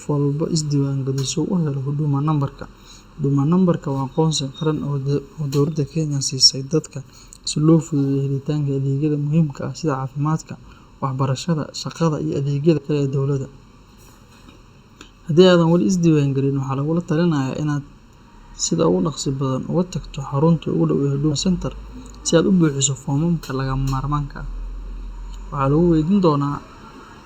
walba isdiiwaangeliyo si uu u helo Huduma Nambarka. Huduma Nambarka waa aqoonsi qaran oo dowladda Kenya ay siisay dadka si loo fududeeyo helitaanka adeegyada muhiimka ah sida caafimaadka, waxbarashada, shaqada, iyo adeegyada kale ee dowladda. Haddii aadan weli isdiiwaangelin, waxaa lagugula talinayaa inaad sida ugu dhakhsaha badan u tagto xarunta ugu dhow ee Huduma Centre si aad u buuxiso foomamka lagama maarmaanka ah. Waxaa lagu weydiin doonaa